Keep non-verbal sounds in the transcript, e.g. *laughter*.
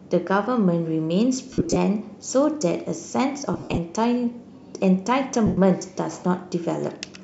the Government remains prudent so that a sense of *unintelligible* entitlement does not develop